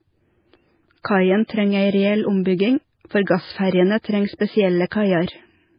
Kaien treng ei reell ombygging, for gassferjene treng spesielle kaiar.